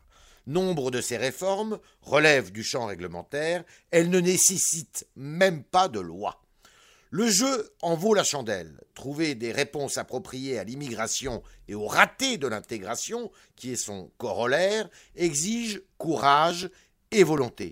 Nombre de ces réformes relèvent du champ réglementaire, elles ne nécessitent même pas de loi. Le jeu en vaut la chandelle. Trouver des réponses appropriées à l'immigration et au raté de l'intégration, qui est son corollaire, exige courage et volonté.